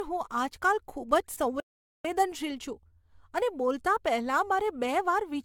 હું આજકાલ ખૂબ જ સંવેદનશીલ છું અને બોલતાં પહેલાં મારે બે વાર